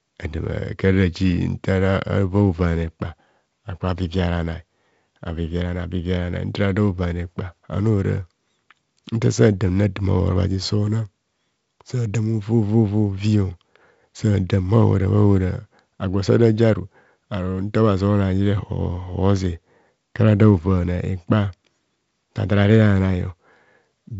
nta karaji ntara bhovana ekpar agba vivia ranai avai ramai avivia ranai ntara rovana ekpa aniora ntasadamne adam abhoro obhazi soonang sadam ovovovovio sadam bha hora bha hora agwo sa daji ara aro nta obhazi onanne hohoze kara da ovana ekpa adararah ranai